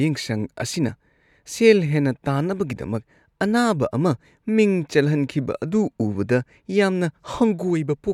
ꯑꯁꯤꯅ ꯁꯦꯜ ꯍꯦꯟꯅ ꯇꯥꯟꯅꯕꯒꯤꯗꯃꯛ ꯑꯅꯥꯕ ꯑꯃ ꯃꯤꯡ ꯆꯜꯍꯟꯈꯤꯕ ꯑꯗꯨ ꯎꯕꯗ ꯌꯥꯝꯅ ꯍꯪꯒꯣꯏꯕ